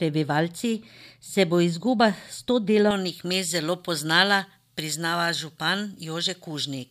prebivalci se bo izguba sto delovnih mest zelo poznala, priznava župan Jože Kužnik.